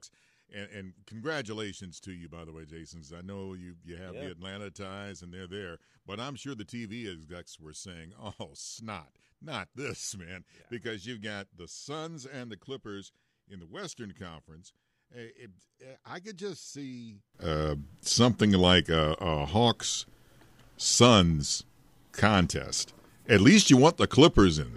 And, and congratulations to you, by the way, Jason. I know you you have yeah. the Atlanta ties and they're there, but I'm sure the TV execs were saying, "Oh, snot, not this, man," yeah. because you've got the Suns and the Clippers in the Western Conference. Eh, it, it, eh, I could just see uh, something like a, a Hawks Suns contest at least you want the Clippers in